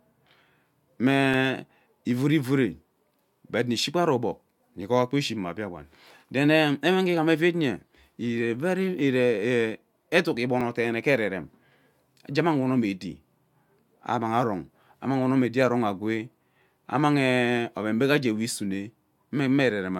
meee iveverer but un shikpa ogbog nne ghpr kpa ishi ma Biakpan then enwe ighe igham evid nye ire very eduk egbono deene ke ereren eje ammang unun edi mmang aron amanghi unon edi arong egwee ammang oven gwega aje we isune ene nune eremame